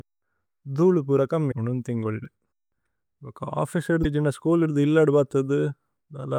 ധൂല് പുര കമ്മി അപ്പുന്ദു ഉന് ഥിന്ഗ്। വല്ദു ഭക ഓഫ്ഫിചേ ജേന സ്ഛൂല് ഏദ്ദു ഇല്ലദു। ബത്ഥിഥു ദല